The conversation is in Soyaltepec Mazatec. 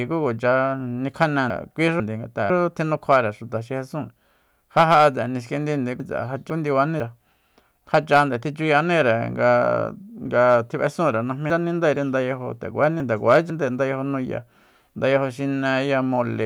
ku kuacha nikjanende ngat'a kiuxu tjinukjuare xuta xi jesúun ja ja'a tse'e niskindinde ku ndibani tse'e ja cha- ja cha nde tjichuyaníre nga- nga tjib'esunre najmí nde kuacha nindairi ndayajo nde kuacha nindae ndayajo nuya ndayajo xineya